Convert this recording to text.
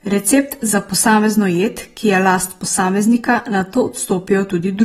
Recept za posamezno jed, ki je last posameznika, nato odstopijo tudi